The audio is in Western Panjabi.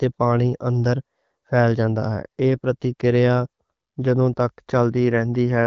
پانی اندر پھیل جاندا ہے اس پرِکریا۔ جدو تک چل دی رہندی ہے